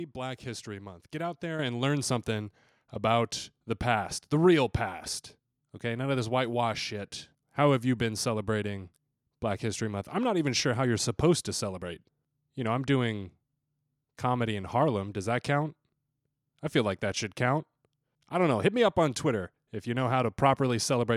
Black History Month. Get out there and learn something about the past, the real past. Okay, none of this whitewash shit. How have you been celebrating Black History Month? I'm not even sure how you're supposed to celebrate. You know, I'm doing comedy in Harlem. Does that count? I feel like that should count. I don't know. Hit me up on Twitter if you know how to properly celebrate